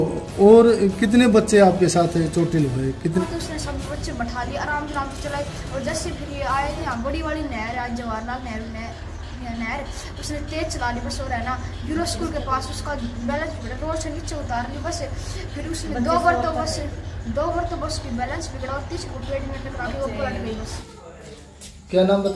और कितने बच्चे आपके साथ है चोटिल हुए कितने हाँ, तो उसने सब बच्चे बैठा लिए आराम से आराम से चलाए और जैसे फिर ये आए थे यहाँ बड़ी वाली नहर है जवाहरलाल नेहरू नहर तो उसने तेज चला ली बस और है ना यूरो स्कूल के पास उसका बैलेंस रोड तो से नीचे उतार ली बस फिर उसने दो बार तो बस दो बार तो बस की बैलेंस बिगड़ा तीस को पेट में टकरा के ऊपर अच्छा। आ गई बस क्या नाम